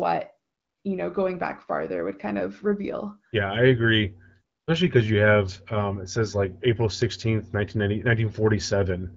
what you know going back farther would kind of reveal yeah i agree especially because you have um, it says like april 16th 1947